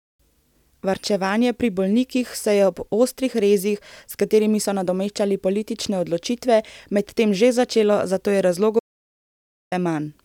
Varčevanje pri bolnikih se je ob ostrih rezih, s katerimi so nadomeščali politične odločitve, medtem že začelo, zato je razlogov vse manj.